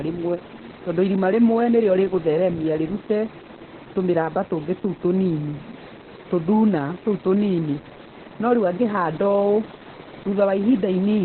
rĩmwe tondũ irima rĩmwe nĩ rĩo rĩgũtheremia rĩrute tũmĩramba tũngĩ tũu tũnini, tũthuna tũu tũnini, no rĩu angĩhanda ũũ thutha wa ihinda inini